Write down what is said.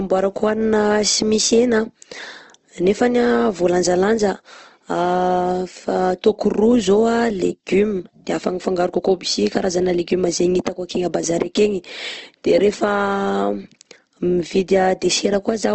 fagnamboarako hanina tsy misy hena nefany a vaolanjalanja: a fa ataoko ro zao a légumes de afangafangaroko akao aby sy karazana légumes zegny hitako akegny bazar akegny, de rehefa mividy dessert koà zaho